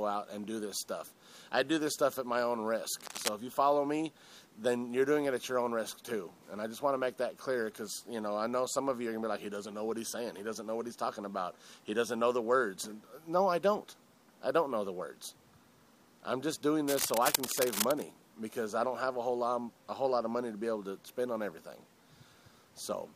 out and do this stuff. I do this stuff at my own risk. So if you follow me, then you're doing it at your own risk too. And I just want to make that clear because, you know, I know some of you are going to be like, he doesn't know what he's saying. He doesn't know what he's talking about. He doesn't know the words. And, uh, no, I don't. I don't know the words. I'm just doing this so I can save money because I don't have a whole lot a whole lot of money to be able to spend on everything. So,